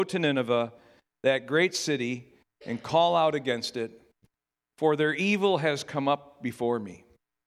to Nineveh, that great city, and call out against it, for their evil has come up before me.